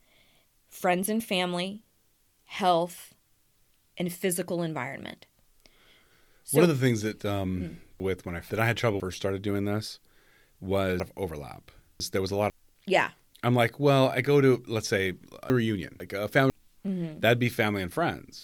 friends and family, health, and physical environment. So, One of the things that um, mm-hmm. that I had trouble with when I first started doing this was there was a lot of overlap. Yeah. I'm like, well, I go to let's say like a family reunion. Mm-hmm. That'd be family and friends,